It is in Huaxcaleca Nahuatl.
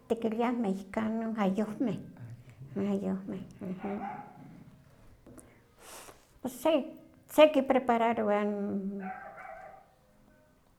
tikiliah mexicano ayohmeh, ayohmeh, pues se sekiprepararowa n